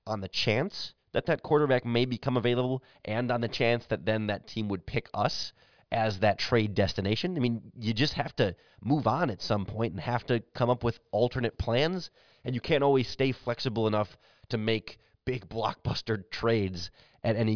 on the chance that that quarterback may become available and on the chance that then that team would pick us as that trade destination. I mean, you just have to move on at some point and have to come up with alternate plans, and you can't always stay flexible enough to make – big blockbuster trades at any